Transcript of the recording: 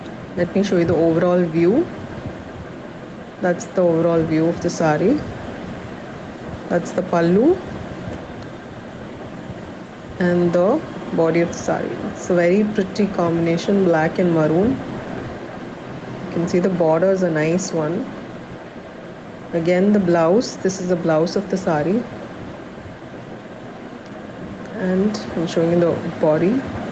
let me show you the overall view that's the overall view of the sari that's the pallu and the body of the sari it's a very pretty combination black and maroon you can see the border is a nice one again the blouse this is the blouse of the sari and I'm showing you the body